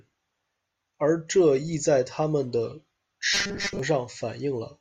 ，而这亦在它们的齿舌上反映了